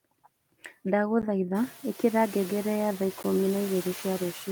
Ndagũthaitha ĩkira ngengere ya thaa ikũmi na igĩrĩ cia rũcinĩ